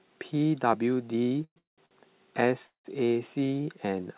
P W D S A C and